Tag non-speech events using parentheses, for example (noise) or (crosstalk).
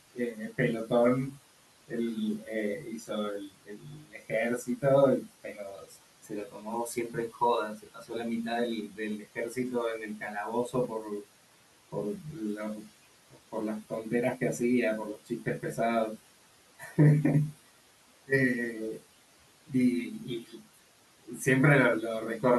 eh, pelotón, el, eh, hizo el, el ejército, y- pero s- se lo tomó siempre en joda. Se pasó la mitad del, del ejército en el calabozo por, por, la- por las tonteras que hacía, por los chistes pesados. (laughs) Eh, y, y siempre lo, lo recordaba